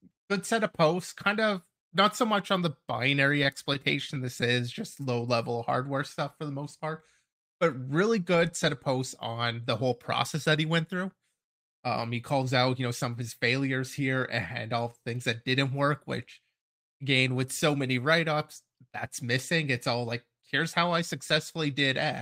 good set of posts, kind of not so much on the binary exploitation. This is just low level hardware stuff for the most part, but really good set of posts on the whole process that he went through um, he calls out, you know, some of his failures here and all things that didn't work, which again, with so many write-ups, that's missing. It's all like, here's how I successfully did